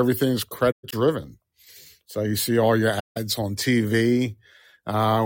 is credit driven. So you see all your ads on TV uh,